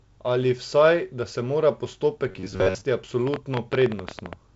Ali vsaj, da se mora postopek izvesti absolutno prednostno?